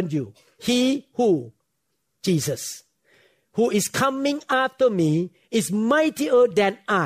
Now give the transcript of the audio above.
W, he who, Jesus, who is coming after me is mightier than